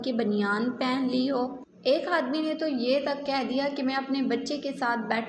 की बनियान पहन ली हो एक आदमी ने तो ये तक कह दिया कि मैं अपने बच्चे के साथ बैठा